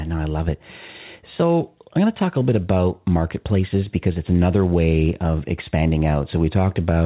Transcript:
no, I love it. So I'm going to talk a little bit about marketplaces because it's another way of expanding out. So we talked about